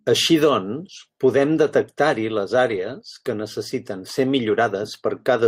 Així doncs, podem detectar-hi les àrees que necessiten ser millorades per